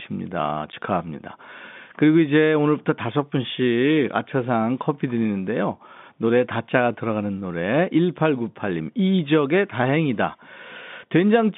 받으십니다. 축하합니다. 그리고 이제 오늘부터 다섯 분씩 아차상 커피 드리는데요. 노래 다짜가 들어가는 노래 1898님 이적의 다행이다.